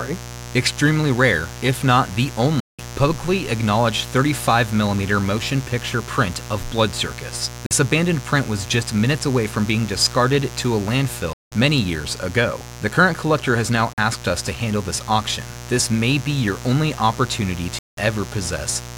Extremely rare, if not the only, publicly acknowledged 35mm motion picture print of Blood Circus. This abandoned print was just minutes away from being discarded to a landfill many years ago. The current collector has now asked us to handle this auction. This may be your only opportunity to ever possess